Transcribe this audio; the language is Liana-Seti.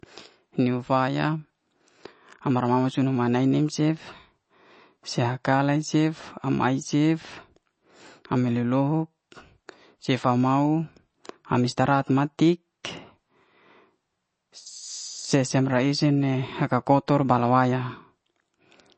niuw faya am ra'manan sura na'ini ma ini cef se ha kalai cef, am ai cef am me lo'lohok sefa mau am istarahat matik se- sem ra'esa ne haka kotor bala wayah